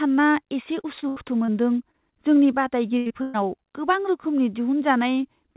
सानना एसे उसु खुथु मोनदों जोंनि बादायगिरिफोरनाव गोबां रोखोमनि दिहुनजानाय